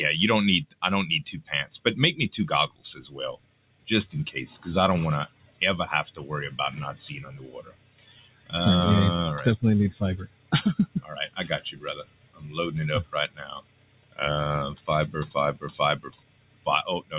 Yeah, you don't need. I don't need two pants, but make me two goggles as well, just in case, because I don't want to ever have to worry about not seeing underwater. Uh, right. Definitely need fiber. all right, I got you, brother. I'm loading it up right now. Uh, fiber, fiber, fiber. Fi- oh no,